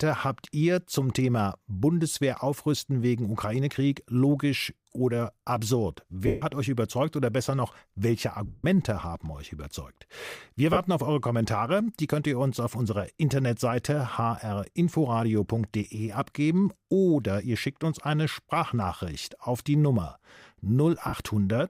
habt ihr zum Thema Bundeswehr aufrüsten wegen Ukraine-Krieg? Logisch oder absurd? Wer hat euch überzeugt oder besser noch, welche Argumente haben euch überzeugt? Wir warten auf eure Kommentare. Die könnt ihr uns auf unserer Internetseite hrinforadio.de abgeben oder ihr schickt uns eine Sprachnachricht auf die Nummer 0800